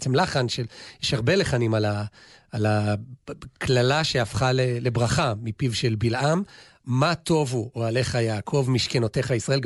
בעצם לחן של, יש הרבה לחנים על הקללה שהפכה לברכה מפיו של בלעם, מה טובו אוהליך יעקב, משכנותיך ישראל, גם